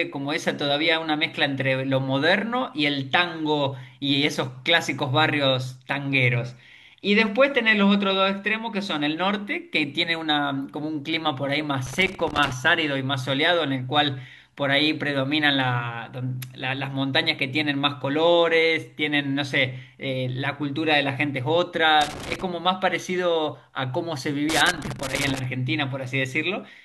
como esa todavía una mezcla entre lo moderno y el tango y esos clásicos barrios tangueros. Y después tenés los otros dos extremos que son el norte, que tiene una, como un clima por ahí más seco, más árido y más soleado, en el cual por ahí predominan la- don- la- las montañas que tienen más colores, tienen, no sé, eh, la cultura de la gente es otra, es como más parecido a cómo se vivía antes por ahí en la Argentina, por así decirlo,